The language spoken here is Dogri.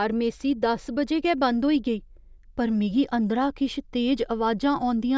फार्मेसी दस बजे गै बंद होई गेई, पर मिगी अंदरा किश तेज अवाजां औंदियां